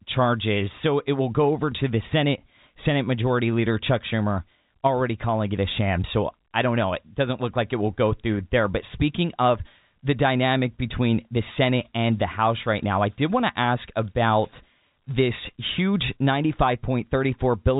charges. So it will go over to the Senate, Senate Majority Leader Chuck Schumer already calling it a sham. So I don't know. It doesn't look like it will go through there. But speaking of the dynamic between the Senate and the House right now, I did want to ask about this huge $95.34